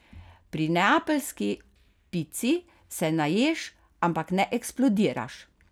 Pri neapeljski pici se naješ, ampak ne eksplodiraš.